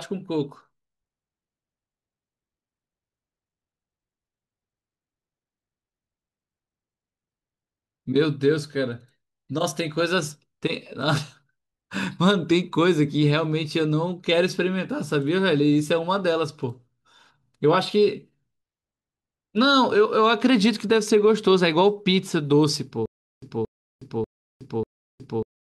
com coco. Meu Deus, cara. Nossa, tem coisas tem... Mano, tem coisa que realmente eu não quero experimentar, sabia, velho? E Isso é uma delas, pô. Eu acho que Não, eu, eu acredito que deve ser gostoso. É igual pizza doce, pô. só,